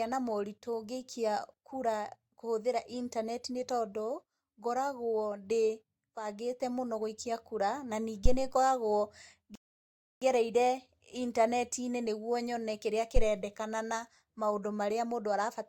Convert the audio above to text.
na moritũ ngĩikia kura kũhũthĩra intaneti nĩ tondũ, ngoragwo ndĩbangĩte muno gũikia kura, na ningĩ nĩ ngoragwo ngereire intaneti-inĩ nĩ guo nyone kĩrĩa kĩrendekana na maũndũ marĩa mũndũ arabatara